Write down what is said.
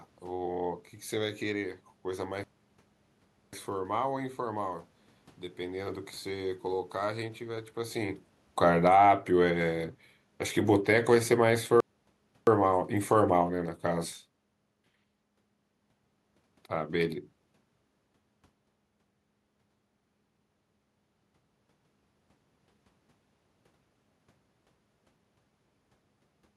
O que que você vai querer? Coisa mais formal ou informal? Dependendo do que você colocar, a gente vai tipo assim, cardápio é, acho que boteco vai ser mais formal, informal, né, na casa. Tá, beleza.